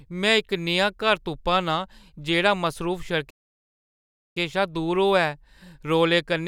"में इक नेहा घर तुप्पा ना आं जेह्ड़ा मसरूफ सड़कें शा दूर होऐ – रौले कन्नै